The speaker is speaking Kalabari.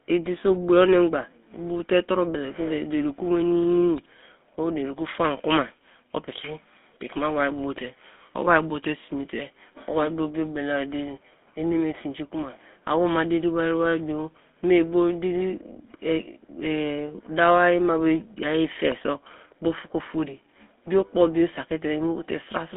i di so bue onimgba o bu bu te itoru be le ki te dere ku nwenii o dereku faan kuma opiki pikima wari bo te owari bo te sme te o wari bio biobele din, eneme fingi kma awoma diri wari wari bio be bo diri dawo-mai fe so ofri, bio kpo be isaki te i mu te sra